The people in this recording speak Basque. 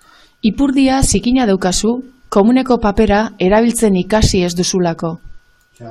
Ipurdia zikina daukazu komuneko papera erabiltzen ikasi ez duzulako.